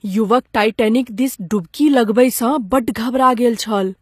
युवक टाइटैनिक दिस डुबकी लगबैसँ बड्ड घबरा गेल छल।